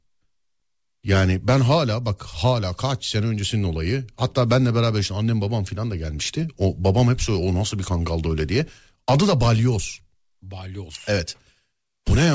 Yani ben hala bak hala kaç sene öncesinin olayı. Hatta benle beraber işte annem babam filan da gelmişti. O babam hep soruyor o nasıl bir kangaldı öyle diye. Adı da balyoz. Balyoz. Evet. Bu ne